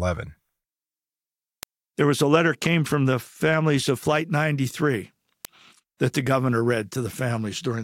11. There was a letter came from the families of Flight 93 that the governor read to the families during